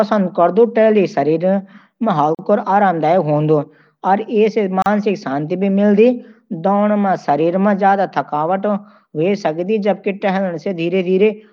पसंद करूंगा। टहलना शरीर के लिए हल्का और आरामदायक होलू, अर इससे मानसिक शांति मिलत है। दौड़न स शरीर मं ज्यादा थकावट हो सकती है, जबकि टहलन स धीरे-धीरे